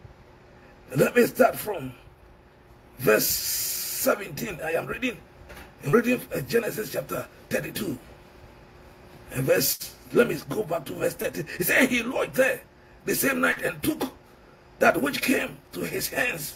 Let me start from verse 17. I am reading, reading Genesis chapter 32. And verse, let me go back to verse 30. He said he lodged there the same night and took that which came to his hands